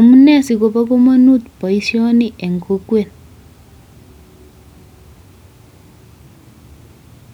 Amunee sikobo kamanut boisyoni eng kokwet.